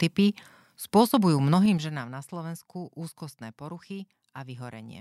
spôsobujú mnohým ženám na Slovensku úzkostné poruchy a vyhorenie.